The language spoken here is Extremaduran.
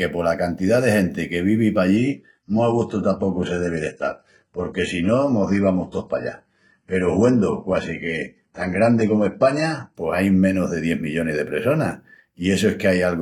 pola cantidá de genti que vivi pallí, mu a gustu tapocu se devi d'estal porque si no mos divamus tous pallá. Peru huendu quasi que tan grandi comu España pos ain menus de dies millonis de pressonas i essu es que ai algu